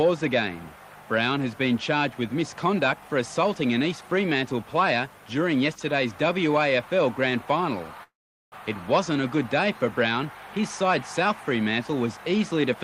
wars again. Brown has been charged with misconduct for assaulting an East Fremantle player during yesterday's WAFL Grand Final. It wasn't a good day for Brown. His side South Fremantle was easily